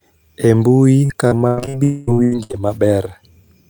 E mbui kama gibiro winje maber